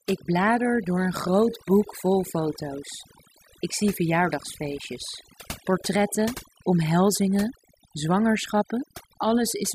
Ik blader door een groot boek vol foto's. Ik zie verjaardagsfeestjes, portretten, omhelzingen, zwangerschappen. Alles is